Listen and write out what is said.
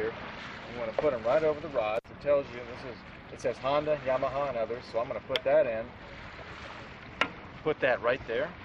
here, you want to put them right over the rods. It tells you, this is it says Honda, Yamaha, and others, so I'm going to put that in. Put that right there.